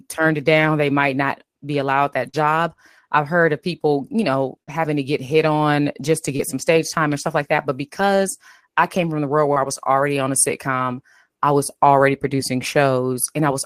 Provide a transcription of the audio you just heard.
turned it down, they might not be allowed that job. I've heard of people, you know, having to get hit on just to get some stage time and stuff like that. But because I came from the world where I was already on a sitcom, I was already producing shows, and I was